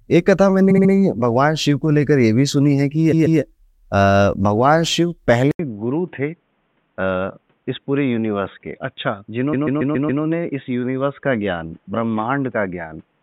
एक कथा मैंने भगवान शिव को लेकर ये भी सुनी है कि भगवान शिव पहले गुरु थे इस पूरे यूनिवर्स के अच्छा जिन्होंने इस यूनिवर्स का ज्ञान ब्रह्मांड का ज्ञान